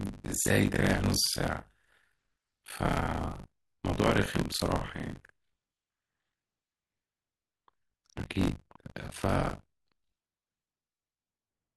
ازاي تريح نص ساعة ف موضوع رخم بصراحة يعني اكيد ف